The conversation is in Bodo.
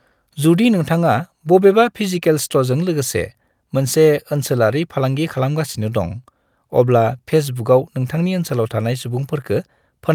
जुदि नोंथांआ बबेबा फिजिकेल स्ट'रजों लोगोसे मोनसे ओनसोलारि फालांगि खालामगासिनो दं, अब्ला फेसबुकआव नोंथांनि ओनसोलाव थानाय सुबुंफोरखो